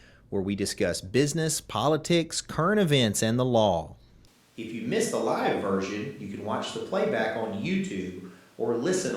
where we discuss business, politics, current events, and the law. If you miss the live version, you can watch the playback on YouTube or listen